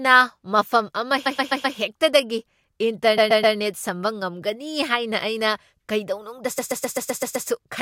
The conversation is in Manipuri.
ꯑꯁꯤꯅ ꯃꯐꯝ ꯑꯃꯍꯦꯛꯇꯗꯒꯤ ꯏꯟꯇꯔꯅꯦꯠ ꯁꯝꯕ ꯉꯝꯒꯅꯤ ꯍꯥꯏꯅ ꯑꯩꯅ ꯀꯩꯗꯧꯅꯨꯡꯗꯁꯨ